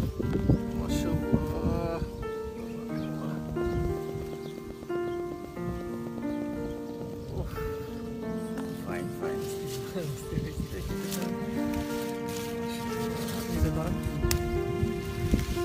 Thank you.